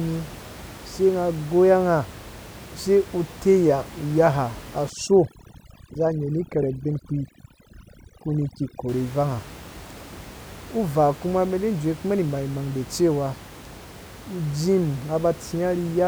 nyi saingha boye ngha sai uteya ya ha so za nyeni kare bin kpi kuni ki korhe ri vanha. uvaa kuma men be dzewu kuma maimang da cewa u dzim ngha ba tsiya ri ya